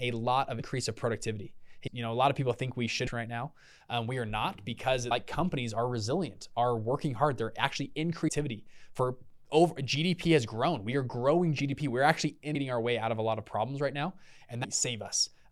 a lot of increase of productivity. He you know, a lot of people think we should right now. Um, we are not because it like companies are resilient, are working hard. They're actually increasing productivity for over GDP has grown. We are growing GDP. We're actually innovating our way out of a lot of problems right now, and save us.